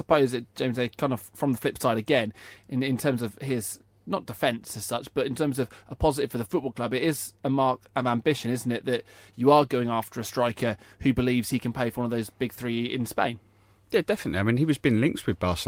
suppose that James, they kind of from the flip side again, in in terms of his not defence as such, but in terms of a positive for the football club, it is a mark of ambition, isn't it, that you are going after a striker who believes he can play for one of those big three in Spain. Yeah, definitely. I mean, he was being linked with